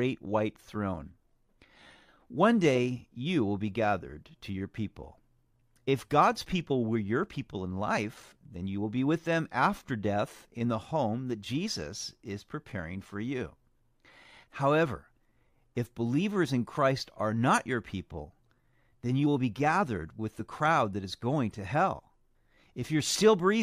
great white throne. One day you will be gathered to your people. If God's people were your people in life, then you will be with them after death in the home that Jesus is preparing for you. However, if believers in Christ are not your people, then you will be gathered with the crowd that is going to hell. If you're still breathing,